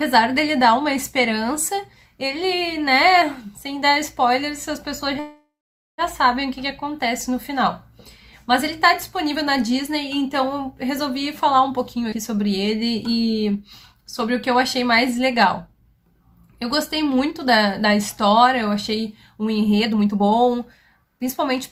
apesar dele dar uma esperança, ele, né, sem dar spoilers, as pessoas já sabem o que, que acontece no final. Mas ele tá disponível na Disney, então eu resolvi falar um pouquinho aqui sobre ele e sobre o que eu achei mais legal. Eu gostei muito da, da história, eu achei um enredo muito bom, principalmente